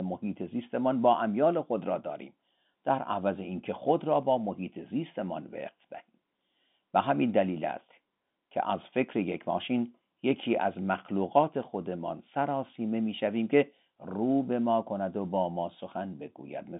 محیط زیستمان با امیال خود را داریم در عوض اینکه خود را با محیط زیستمان وقف دهیم و همین دلیل است که از فکر یک ماشین یکی از مخلوقات خودمان سراسیمه می شویم که رو به ما کند و با ما سخن بگوید